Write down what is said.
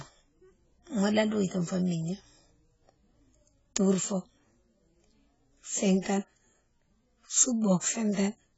mola douitifo migna tourfo sintane soubou sintane,